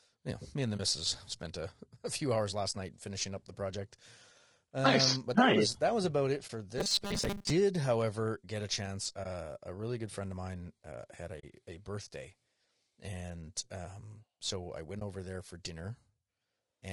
you know me and the missus spent a, a few hours last night finishing up the project um, nice. but that nice. was that was about it for this space i did however get a chance uh, a really good friend of mine uh, had a, a birthday and um, so i went over there for dinner